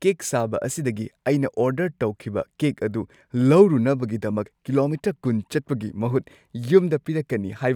cake ꯁꯥꯕ ꯑꯁꯤꯗꯒꯤ ꯑꯩꯅ ꯑꯣꯔꯗꯔ ꯇꯧꯈꯤꯕ ꯀꯦꯛ ꯑꯗꯨ ꯂꯧꯔꯨꯅꯕꯒꯤꯗꯃꯛ ꯀꯤꯂꯣꯃꯤꯇꯔ ꯲꯰ ꯆꯠꯄꯒꯤ ꯃꯍꯨꯠ ꯌꯨꯝꯗ ꯄꯤꯔꯛꯀꯅꯤ